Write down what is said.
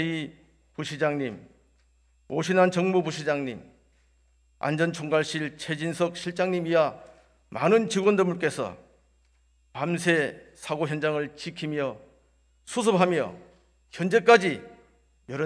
제2부시장님, 오신환 정무부시장님, 안전총괄실 최진석 실장님 이하 많은 직원들께서 밤새 사고 현장을 지키며 수습하며 현재까지 여러